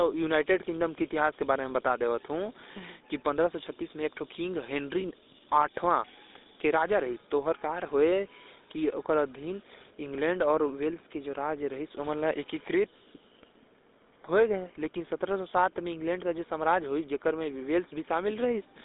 के राजा हेनरी आठ अउ किंग विल्लिअम्स